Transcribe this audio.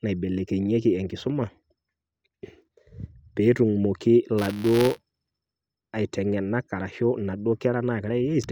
naibelekenyieki enkisuma peetumoki iladuo aitengenak ashu inaduo kera nagirae